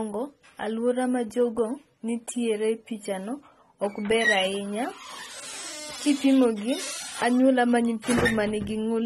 alwora ma jogo nitiere e pichano ok ber ahinya kipimo gi anyuola ma nyithindo manyithindo manigi ng'ol